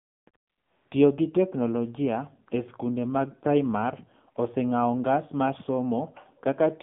Tiyo gi teknolojia, e skunde mag praimar, oseng'awo ngas ma somo, kaka